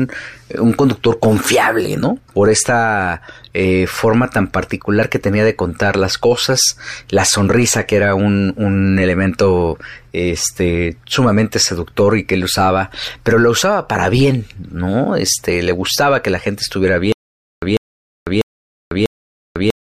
conductor confiable, ¿no? Por esta eh, forma tan particular que tenía de contar las cosas, la sonrisa que era un, elemento este, sumamente seductor y que él usaba, pero lo usaba para bien, ¿no? Este, le gustaba que la gente estuviera bien, de,